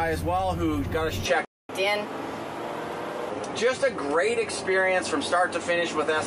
as well, who got us checked in. Just a great experience from start to finish with